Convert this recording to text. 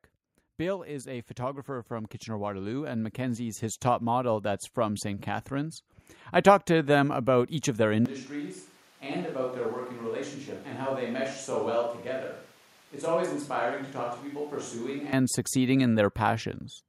Bill is a photographer from Kitchener Waterloo, and Mackenzie's his top model that's from St. Catharines. I talked to them about each of their industries and about their working relationship and how they mesh so well together. It's always inspiring to talk to people pursuing and succeeding in their passions.